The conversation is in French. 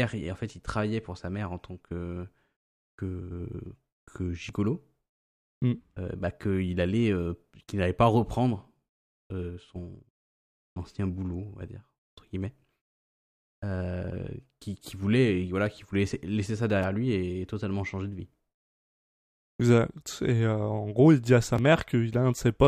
il, en fait, il travaillait pour sa mère en tant que que, gigolo, mm. bah, qu'il allait qu'il n'allait pas reprendre son ancien boulot, on va dire entre guillemets qui, voulait, voilà, qui voulait laisser, ça derrière lui et, totalement changer de vie. Exact. Et euh, en gros, il dit à sa mère qu'il a un de ses